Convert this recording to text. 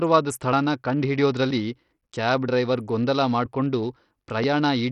ನಿಖರ್ವಾದ್ ಸ್ಥಳನ ಕಂಡ್ಹಿಡ್ಯೋದ್ರಲ್ಲಿ cab driver ಗೊಂದಲ ಮಾಡ್ಕೊಂಡು ಪ್ರಯಾಣ